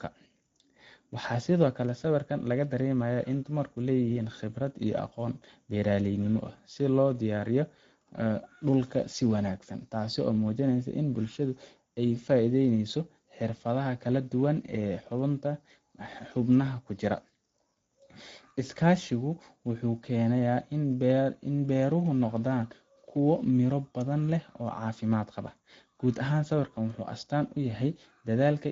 Waxaa sidoo kale sawirkan laga dareemayaa in dumarku leeyihiin khibrad iyo aqoon beeraleynimo, sida loo diyaarsho dhulka si wanaagsan, taasoo muujinaysa in bulshada ay ka faa’iideysanayso xirfadaha kala duwan ee xubnaha ku jira. Iskaashigaasi wuxuu keenayaa in beeruhu noqdaan kuwo miro badan leh oo caafimaad qaba. Guud ahaan, sawirkan waxa uu astaan u yahay in dadaalka